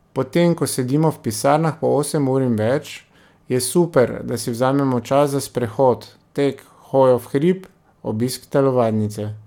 Potem ko sedimo v pisarnah po osem ur in več, je super, da si vzamemo čas za sprehod, tek, hojo v hrib, obisk telovadnice ...